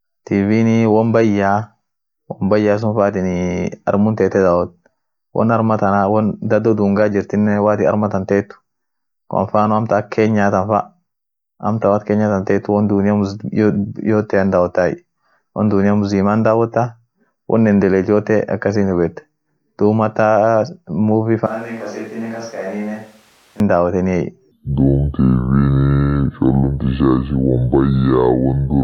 simunii wolin haasoatiai, muhimu isan gudion wolin haasoatiai. inama siimu wot daati inama gagarbaya jir, inama dado bayaa gagarjir tatae wolin ihasoai. Aminen hali wol bareten duum aminen simu amtananinii akum TV won wolba kasum dagarta ,won baya won dunia kan endeleet yoye hindagartai, amo muhimu isan wolin dubeno inama gagarbaya jir wolin